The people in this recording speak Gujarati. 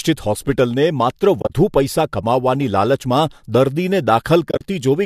હોસ્પિટલને માત્ર વધુ પૈસા કમાવવાની લાલચમાં દર્દીને દાખલ કરતી જોવી